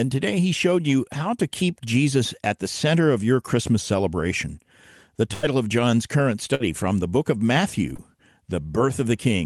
And today he showed you how to keep Jesus at the center of your Christmas celebration. The title of John's current study from the book of Matthew The Birth of the King.